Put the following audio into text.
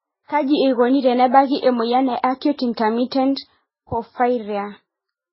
kaji eikoni tenebaki emoyian e acute intermittent porphyria (AIP) ?